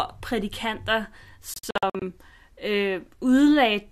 prædikanter, som øh, udlagde